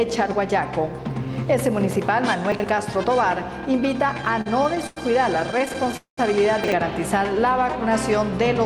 Charguayaco. Este municipal, Manuel Castro Tobar, invita a no descuidar la responsabilidad de garantizar la vacunación de los